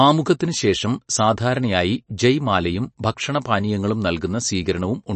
ആമുഖത്തിന് ശേഷം സാധാരണയായി ജയ് മാലയും ഭക്ഷണ പാനീയങ്ങളും നൽകുന്ന സ്വീകരണവും